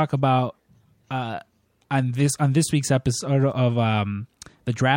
about uh, on this on this week's episode of um, the Draft